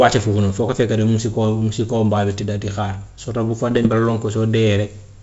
wàcc foofu noonu, foo ko fekk rek mu ngi si kaw mu ngi si kaw mbaal bi tëdda di xaar soto bu fa dem ba lonku soo deeyee rek